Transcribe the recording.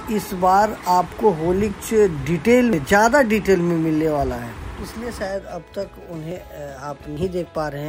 इस बार आपको होली कुछ डिटेल में ज़्यादा डिटेल में मिलने वाला है इसलिए शायद अब तक उन्हें आप नहीं देख पा रहे